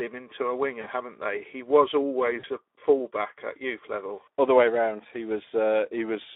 him into a winger, haven't they? He was always a fullback at youth level. Other way around, he was uh, he was